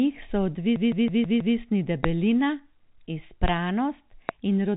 njih so odvisni debelina, izpranost in